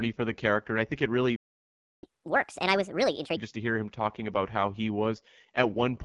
for the character. And I think it really works. And I was really intrigued just to hear him talking about how he was at one